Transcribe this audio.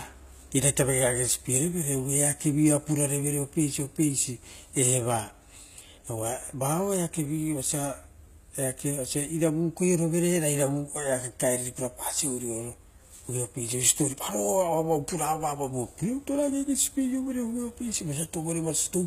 eraita vigei ageagesipie ievere, eakevi ia oa purarevere o eakevi oo apesi apesi eva. Oire vosa apesi iravu ukaiorovere oo apeisi siposipo parevere oisio auo oavuavu puravoi vavo vurivira rutu ora ageagesipie iovere eisi vosia toupavoi